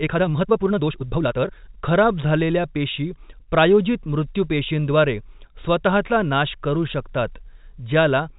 एखादा महत्त्वपूर्ण दोष उद्भवला तर, खराब झालेल्या पेशी प्रायोजित मृत्युपेशींद्वारे स्वतहाचा नाश करू शकतात, ज्याला